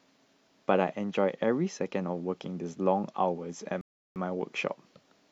but I enjoy every second of working these long hours at my workshop